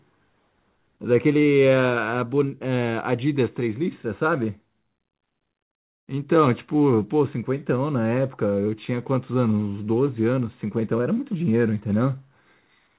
Daquele eh, a bon- eh, Adidas três listras, sabe? Então, tipo, pô, cinquentão na época, eu tinha quantos anos? Uns 12 anos, cinquentão era muito dinheiro, entendeu?